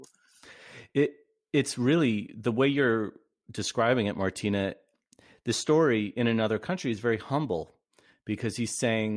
it it's really the way you're describing it, Martina. The story in another country is very humble because he's saying,